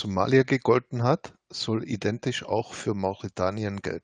Somalia gegolten hat, soll identisch auch für Mauretanien gelten.